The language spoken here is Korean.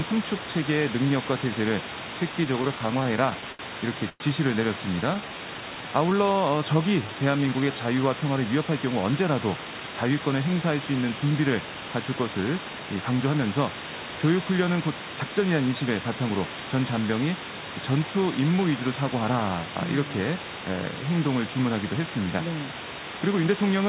삼축 체계의 능력과 태세를 획기적으로 강화해라 이렇게 지시를 내렸습니다. 아울러 어, 적이 대한민국의 자유와 평화를 위협할 경우 언제라도 자유권을 행사할 수 있는 준비를 갖출 것을 강조하면서 교육 훈련은 곧 작전이라는 인식을 바탕으로 전 잔병이 전투 임무 위주로 사고하라 아, 이렇게 음. 행동을 주문하기도 했습니다. 네. 그리고 윤 대통령은